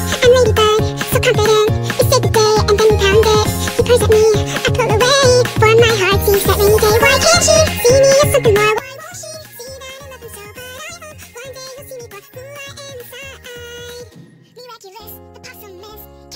day, and then it. He at me, I pull away. my heart, Why can't see me as something more? Why won't see that I so? But I hope one day will see me for who I am inside. Miraculous, the possum